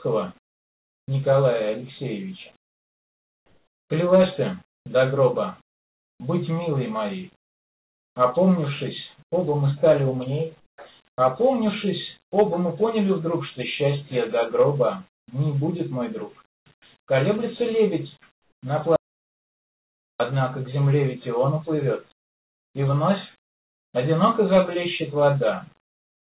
Николая Алексеевича. Клялась ты до гроба быть милой моей. Опомнившись, оба мы стали умней. Опомнившись, оба мы поняли вдруг, что счастье до гроба не будет, мой друг. Колеблется лебедь на пламени однако к земле ведь и он уплывет. И вновь Одиноко заблещет вода,